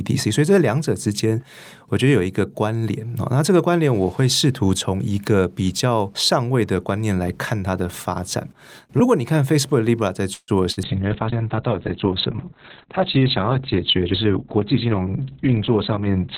所以这两者之间，我觉得有一个关联哦。那这个关联，我会试图从一个比较上位的观念来看它的发展。如果你看 Facebook Libra 在做的事情，你会发现它到底在做什么？它其实想要解决就是国际金融运作上面